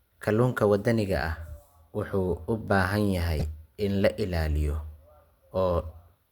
Kalluunka waddaniga ahi wuxuu u baahan yahay in la ilaaliyo oo